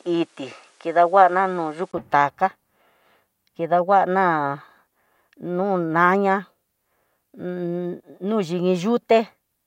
ití kidanguana no yuku taká kidanguana no naña, no xhin yuté